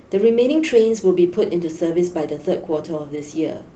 the remaining trains will be put into service by the third quarter of this year